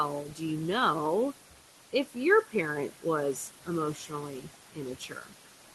hell do you know if your parent was emotionally immature?